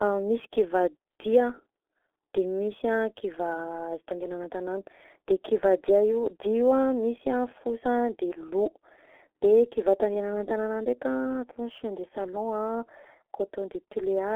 misy kivà dia, de misy a kivà azo tandegnana an-tanàna, de kivà dia io dia io a misy fosa, de loup; de kivà tandegnana an-tàgnana ndraika a: chien de salon a, cotton de tulear